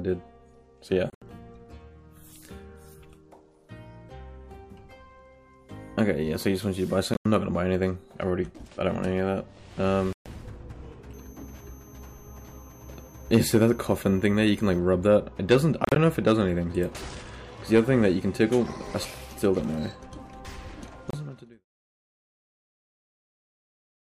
did. So yeah. Okay, yeah, so he just wants you to buy something. I'm not gonna buy anything. I already, I don't want any of that. Um, you see that coffin thing there? You can like rub that. It doesn't. I don't know if it does anything yet. Because the other thing that you can tickle, I still don't know. Wasn't meant to do that.